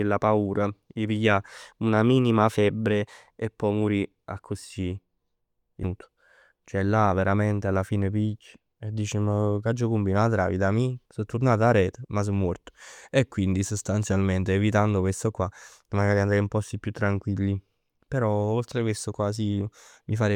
chella paura 'e piglià 'na minima febbre e pò murì accussì dint minut. Ceh là alla fine veramente pigl e dic che aggia cumbinat d' 'a vita mij? So turnat aret ma so muort. E quindi evitando questo qua me ne andrei in posti più tranquilli. Però oltre questo qua sì mi farebbe